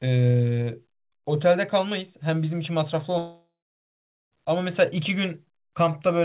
Ee, otelde kalmayız. Hem bizim için masraflı Ama mesela iki gün kampta böyle